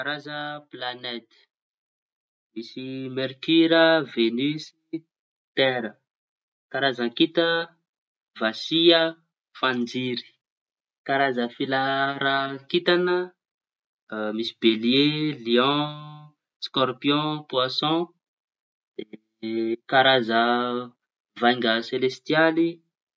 Karaza plañety: misy merkira, veniosy, tera. Karaza kinta:vasia, fanjiry. Karaza filahara kintaña: misy belie, liaon, skorpiaon, poasaon. Karaza vanga selestialy: